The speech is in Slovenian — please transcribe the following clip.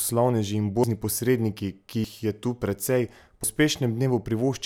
poslovneži in borzni posredniki, ki jih je tu precej, po uspešnem dnevu privoščili